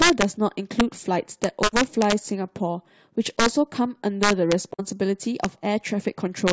does not include flights that overfly Singapore which also come under the responsibility of air traffic controllers